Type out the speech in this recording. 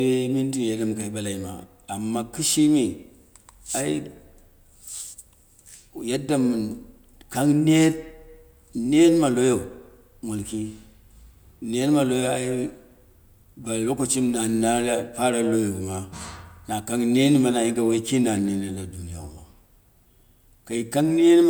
tai minti yadda mɨ kai ɓalaima, amma kɨshɨmi gi yadda nɨn kang ner, ner ma loyo, molki nen maloyo ai lokashi mɨ man para loyo ma, na kang nan ni ma nayige ki woi kai kang nan